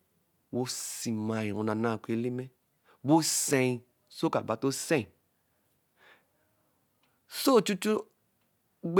simai onana oku Eleme, wɛ sei se oka ba to-o se-e. Sa ovhuchu egbenu